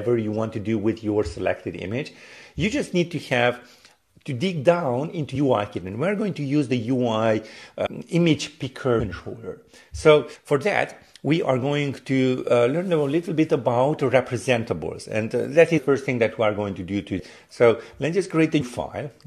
you want to do with your selected image, you just need to have to dig down into UIKit, and we're going to use the UI uh, image picker controller. So for that, we are going to uh, learn a little bit about representables. And uh, that is first thing that we are going to do today. So let's just create a file.